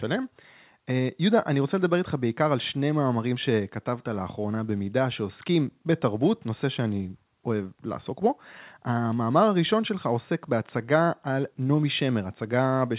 שלם. אה, יהודה, אני רוצה לדבר איתך בעיקר על שני מאמרים שכתבת לאחרונה במידה שעוסקים בתרבות, נושא שאני אוהב לעסוק בו. המאמר הראשון שלך עוסק בהצגה על נעמי שמר, הצגה